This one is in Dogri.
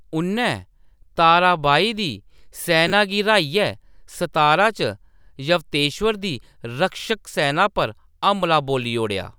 उʼन्नै ताराबाई दी सैना गी र्‌हाइयै सतारा च यवतेश्वर दी रक्षकसेना पर हमला बोल्ली ओड़ेआ।